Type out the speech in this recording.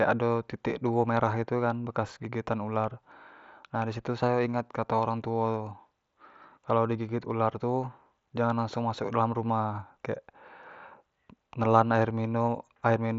ado titik duo merah gitu kan, bekas gigitan ular, nah disitu sayo ingat kato orang tuo tu, kalau di gigit ular tu jangan langsung masuk dalam rumah, kek nelan air minum, air